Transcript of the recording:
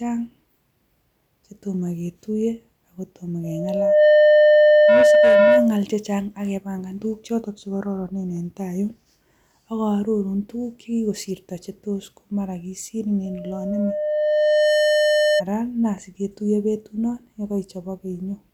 kotomoketuiyee, oko tomokengalal nyon sikemwa ngal chechangq ak kebangan tuguuk choton che kororonen. Ak amwoun chekikosirto chekimakimwa en simoit, ara nan siketuiyen betunon yekeichobege inyoon.